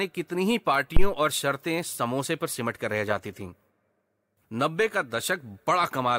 कितनी ही पार्टियों और शर्तें समोसे पर सिमट कर रह जाती थीं नब्बे का दशक बड़ा कमाल